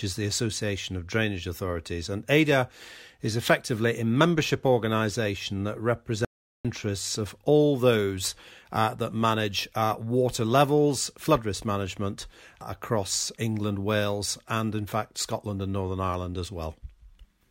is the Association of Drainage Authorities. And ADA is effectively a membership organisation that represents interests of all those uh, that manage uh, water levels, flood risk management across England, Wales, and in fact Scotland and Northern Ireland as well.